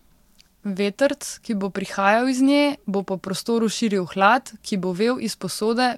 Vetrc, ki bo prihajal iz nje, bo po prostoru širil hlad, ki bo vel iz posode,